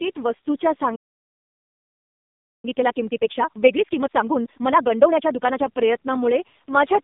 वस्तूच्या सांगितलेल्या किंमतीपेक्षा वेगळीच किंमत सांगून मला गंडवण्याच्या दुकानाच्या प्रयत्नामुळे माझ्या